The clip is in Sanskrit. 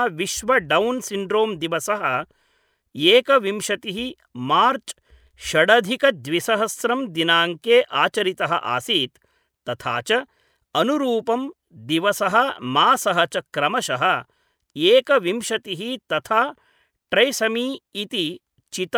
विश्व डौन् सिण्ड्रोम् दिवसः एकविंशतिः मार्च षडधिक द्विसहस्रं दिनाङ्के आचरितः आसीत् तथा च अनुरूपं दिवसः मासः च क्रमशः एकविंशतिः तथा ट्रैसमी इति चितः